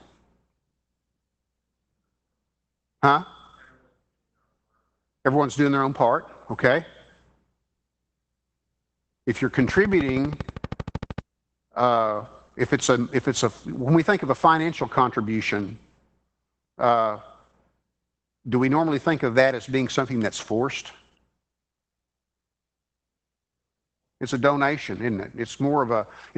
Huh? Everyone's doing their own part, okay? If you're contributing, uh, if it's a, if it's a, when we think of a financial contribution, uh, do we normally think of that as being something that's forced? It's a donation, isn't it? It's more of a,